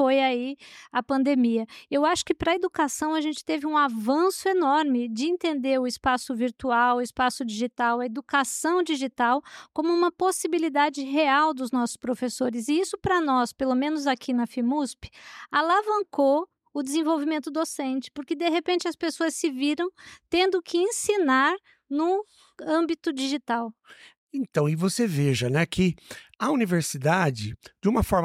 foi aí a pandemia. Eu acho que para a educação a gente teve um avanço enorme de entender o espaço virtual, o espaço digital, a educação digital como uma possibilidade real dos nossos professores. E isso para nós, pelo menos aqui na FIMUSP, alavancou o desenvolvimento docente, porque de repente as pessoas se viram tendo que ensinar no âmbito digital. Então, e você veja, né, que a universidade, de uma forma